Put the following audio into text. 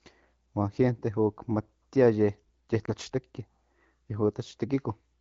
gente oc matia ye tlachteke ye o tlachtekiko